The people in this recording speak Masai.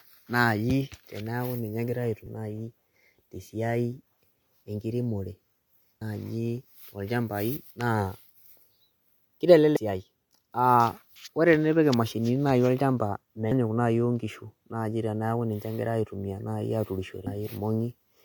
nai teneeku ninye egirai aitumia nai tesiai enkiremore naaji olchambai naa kitelelek esiai Ore enipik imashinini nai olchamba menyanyuk naai ongishu naji tenipik olchamba metaa ninche egirai aitumia aturishore nai ilmongi